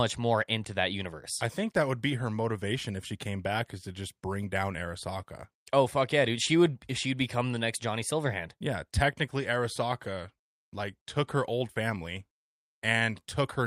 much more into that universe. I think that would be her motivation if she came back, is to just bring down Arasaka. Oh fuck yeah, dude! She would she'd become the next Johnny Silverhand. Yeah, technically Arasaka like took her old family and took her